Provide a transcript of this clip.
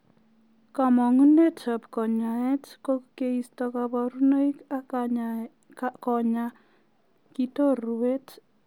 Kamanguneet ap kanyaet ko koistoo kaparunoik ak konyaa kitorewek